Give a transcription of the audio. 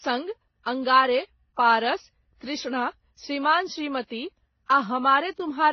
सङ्ग 'अंगारे', 'पारस', 'तृष्णा', 'श्रीमान श्रीमती' आ 'हमारे तुम्हारे'